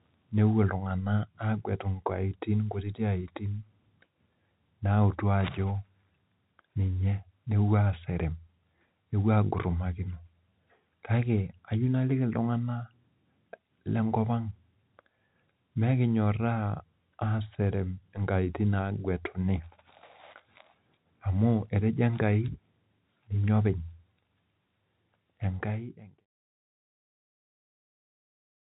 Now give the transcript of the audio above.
newuo iltung'ana agwetu inkaitin kutiti aitin nautu ajo ninye newuo aserem newuo aigutumakino kake ayieu naliki iltung'ana lenkop ang amu etejo Enkai ninye openy Enkai enkerai Enkai oltau sinyatai